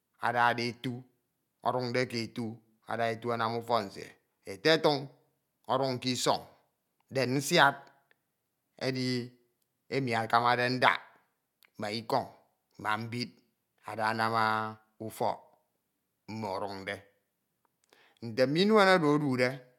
adade etu o̱dunde ke etu ada etu anam ufọk nsie. Etetun ọdun ke isọñ then nsiad edi emi akanode ndak, ma ikọñ, ma mbid ada anam ufọk mmo edunde. Nte mme inuen oro edhde